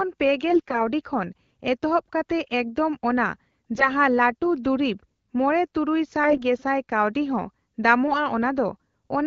ᱯᱮ ᱜᱮᱞ ᱠᱟᱣᱰᱤ ᱠᱷᱚᱱ ᱮᱛᱚᱦᱚᱵ ᱠᱟᱛᱮ ᱮᱠᱫᱚᱢ ᱚᱱᱟ ᱡᱟᱦᱟᱸ ᱞᱟᱹᱴᱩ ᱫᱩᱨᱤᱵ , ᱢᱚᱲᱮᱼᱛᱩᱨᱩᱭ ᱥᱟᱭ ᱜᱮᱥᱟᱭ ᱠᱟᱣᱰᱤ ᱦᱚᱸ ᱫᱟᱢᱚᱜᱼᱟ ᱚᱱᱟᱫᱚ᱾ ᱚᱱᱟ